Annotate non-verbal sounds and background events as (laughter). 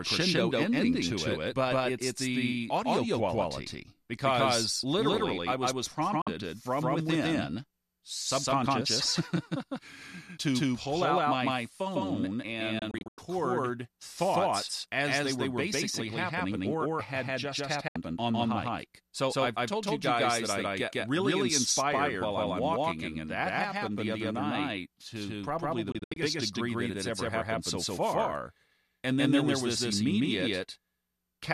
crescendo ending to it, but it's the audio quality because literally I was prompted from within, subconscious, (laughs) to pull out my phone and record thoughts as they were basically happening or had just happened on the hike. So I've told you guys that I get really inspired while I'm walking, and that happened the other night to probably the biggest degree that it's ever happened so far. And then there was this immediate